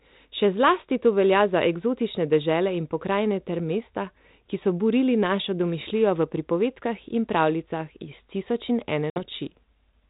Še zlasti to velja za eksotične dežele in pokrajine ter mesta, ki so burili našo domišljijo v pripovedkah in pravljicah iz Tisoč in ene noči.